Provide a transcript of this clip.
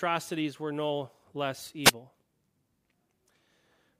atrocities were no less evil.